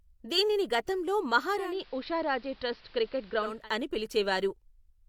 దీనిని గతంలో Maharani Usharaje trust cricket ground అని పిలిచేవారు.